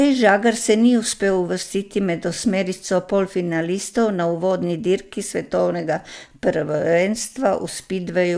Žagar se ni uspel uvrstiti med osmerico polfinalistov na uvodni dirki svetovnega prvenstva v spidveju